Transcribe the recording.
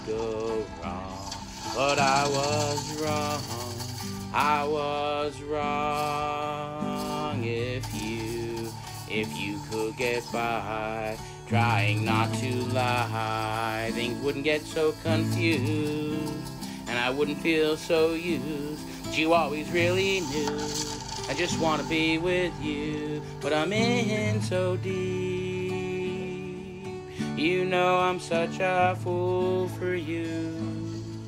go wrong. But I was wrong. I was wrong if you, if you could get by, trying not to lie, things wouldn't get so confused and I wouldn't feel so used. But you always really knew. I just want to be with you, but I'm in so deep. You know I'm such a fool for you.